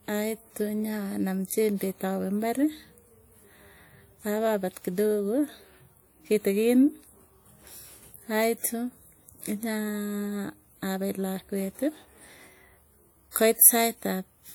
aitu, nyanam jembet, awee mbarii, apapat kidogo kitikin, aitu inyaa apai lakweeti. Koit sait ap